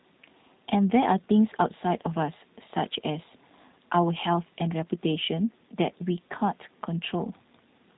and there are things outside of us such as our health and reputation that we can't control